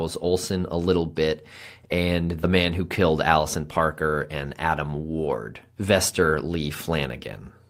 Olson a little bit and the man who killed Allison Parker and Adam Ward, Vester Lee Flanagan.